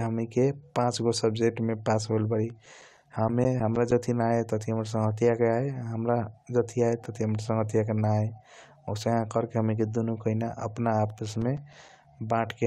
हमैके पाच गो सब्जेक्ट मे पास होयल बारी हमे हाम्रा जातही न आया ततही हाम्रा संघटिया के। आया हाम्रा जातही आया ततही हाम्रा संघटिया के न आया आउसनक कर के हमैके सुनू कोएना यकापस मे बताके